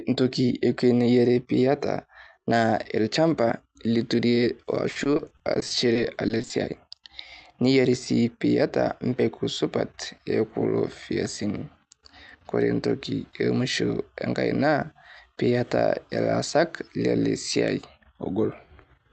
ntoki e kwe niyare piiata olchamba liturie ashuu asishore ele siai. Niyare sii piiata mbeegu supaat e kuloo mbiasini. Kore ntoki e muishoo ankaii naa piiata olaasak lele siai ogol.